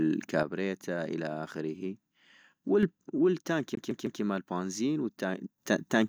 الكابريته إلى اخترع - والب-التانكي مال بانزين والت